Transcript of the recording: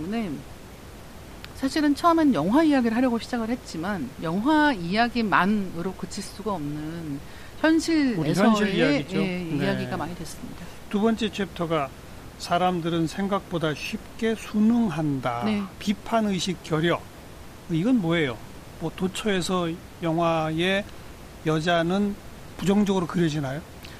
때문에 사실은 처음엔 영화 이야기를 하려고 시작을 했지만 영화 이야기만으로 그칠 수가 없는 현실에서의 현실 이야기죠. 예, 네. 이야기가 많이 됐습니다. 두 번째 챕터가 사람들은 생각보다 쉽게 순응한다. 네. 비판 의식 결여. 뭐 이건 뭐예요? 뭐 도처에서 영화의 여자는 부정적으로 그려지나요?